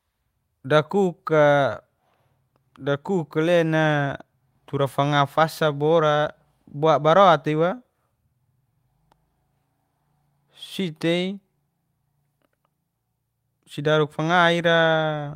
dakuka dakuka alena tura fanga fasa bora barot iwa si tei, si daruk fanga ira